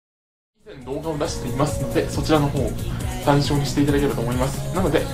ましては以前動画を出していますのでそちらの方を参照にしていただければと思いますなので